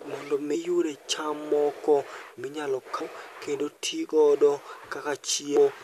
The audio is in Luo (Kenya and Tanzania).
giyude cham moko minyalo kaw kendo tigodo kaka chiemo